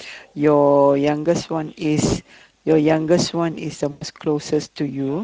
your youngest one is your youngest one is the most closest to you